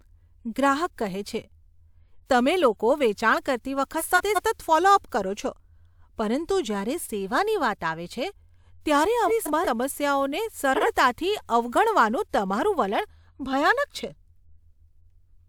ગ્રાહક કહે છે, તમે લોકો વેચાણ કરતી વખતે સતત ફોલો અપ કરો છો પરંતુ જ્યારે સેવાની વાત આવે છે, ત્યારે અમારી સમસ્યાઓને સરળતાથી અવગણવાનું તમારું વલણ ભયાનક છે.